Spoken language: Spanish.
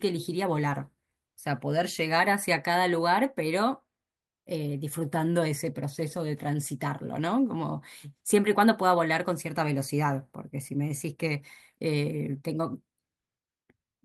que elegiría volar. O sea, poder llegar hacia cada lugar, pero eh, disfrutando ese proceso de transitarlo, ¿no? Como siempre y cuando pueda volar con cierta velocidad, porque si me decís que eh, tengo